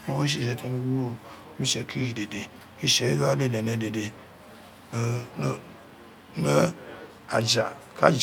owun re tse itse tene gwo itse we wa lele ene dede ni aja ki aja